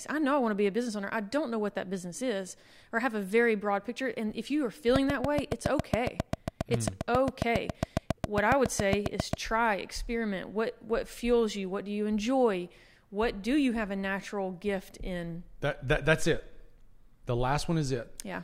I know I want to be a business owner. I don't know what that business is or have a very broad picture. And if you are feeling that way, it's okay. It's mm. okay. What I would say is try, experiment. What what fuels you? What do you enjoy? What do you have a natural gift in? That, that that's it. The last one is it. Yeah.